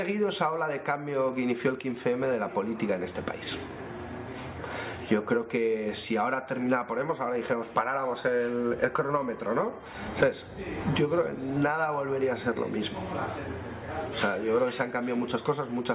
seguido esa ola de cambio que inició el 15M de la política en este país yo creo que si ahora terminaba ponemos, ahora dijéramos paráramos el, cronómetro, ¿no? Entonces, yo creo que nada volvería a ser lo mismo. O sea, yo creo que se han cambiado muchas cosas, muchas